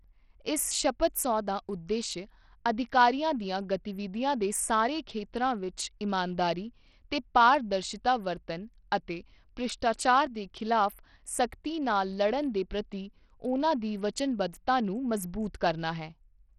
ਇਸ ਸ਼ਪਥ ਸਹੁੰ ਦਾ ਉਦੇਸ਼ ਅਧਿਕਾਰੀਆਂ ਦੀਆਂ ਗਤੀਵਿਧੀਆਂ ਦੇ ਸਾਰੇ ਖੇਤਰਾਂ ਵਿੱਚ ਇਮਾਨਦਾਰੀ ਤੇ ਪਾਰਦਰਸ਼ਿਤਾ ਵਰਤਣ ਅਤੇ ਭ੍ਰਿਸ਼ਟਾਚਾਰ ਦੇ ਖਿਲਾਫ ਸਖਤੀ ਨਾਲ ਲੜਣ ਦੇ ਪ੍ਰਤੀ ਉਨ੍ਹਾਂ ਦੀ ਵਚਨਬੱਧਤਾ ਨੂੰ ਮਜ਼ਬੂਤ ਕਰਨਾ ਹੈ।